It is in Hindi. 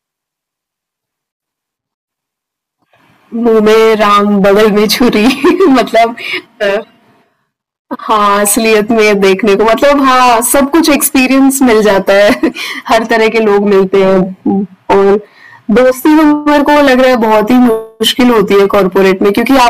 मुँह में राम, बगल में छुरी मतलब अ हाँ, असलियत में देखने को मतलब हाँ, सब कुछ एक्सपीरियंस मिल जाता है। हर तरह के लोग मिलते हैं उम, और दोस्ती तो मेरे को लग रहा है बहुत ही मुश्किल होती है कॉर्पोरेट में क्योंकि